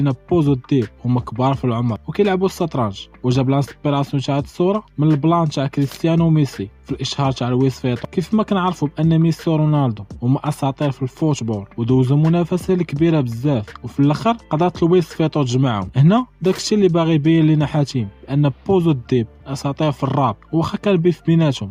لينا بوز والديب هما كبار في العمر وكيلعبوا الشطرنج وجاب لانسبيراسيون تاع الصورة من البلان تاع كريستيانو وميسي في الاشهار تاع لويس فيتو كيف ما كنعرفوا بان ميسي ورونالدو هما اساطير في الفوتبول ودوزوا منافسة كبيرة بزاف وفي الاخر قدرت لويس فيتو تجمعهم هنا داكشي اللي باغي يبين لينا حاتم ان بوزو ديب اساطير في الراب واخا كان بيف بيناتهم